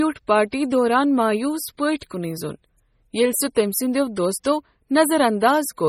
بیوٗٹھ پارٹی دوران مایوٗس پٲٹھۍ کُنُے زوٚن ییلہِ سہ تمۍ سٕنٛدیو دوستو نظر انداز کوٚر۔